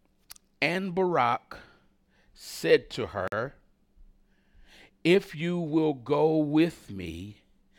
And Barak said to her, If you will go with me,